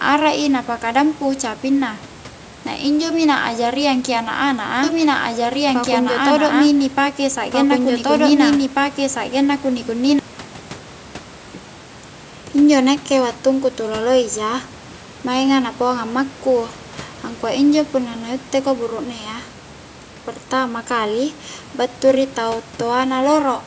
arak i na paka dampu capinna, na injo mi na ajariangki anak-anak a pakunjo todo mi ni pake sangenna kunni-kunni na injo nakke wattungku tuloloi ja maenga na pauang ammaku angkua injo punna na itte ko buruknea pertama kali battu ri tau toana loro